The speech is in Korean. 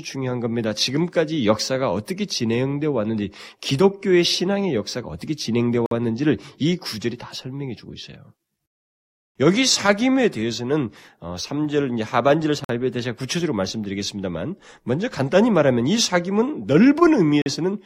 중요한 겁니다. 지금까지 역사가 어떻게 진행되어 왔는지, 기독교의 신앙의 역사가 어떻게 진행되어 왔는지를 이 구절이 다 설명해 주고 있어요. 여기 사귐에 대해서는 3절 어, 하반지를 살펴야 되자 구체적으로 말씀드리겠습니다만 먼저 간단히 말하면 이 사귐은 넓은 의미에서는